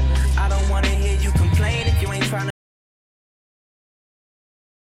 I don't wanna hear you complain if you ain't trying